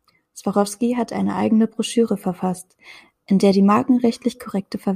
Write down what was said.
Swarovski hat eine eigene Broschüre verfasst, in der die markenrechtlich korrekte